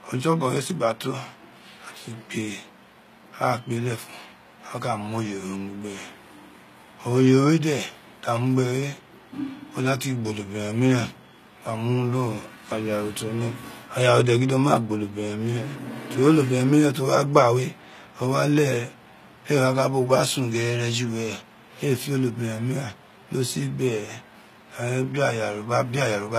Ojobon we si gba a kpe lefen aka mu oye we mu gbe we o lati gbe olobiren miren gba mulu aya ro to ne aye ro de gin do wo gba onobiren miren teri onobiren miren ko wa gba we owa leghe ie wa ka bo gba sun ghere juwere éé fe onobiren miren dọ si be aghan be aga ro gba be aya ro gba